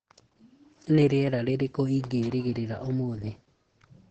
nĩ rĩera rĩrĩkũ ingĩrĩgĩrĩra ũmũthĩ